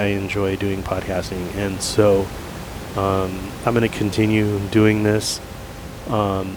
enjoy doing podcasting, and so um, I'm going to continue doing this. Um,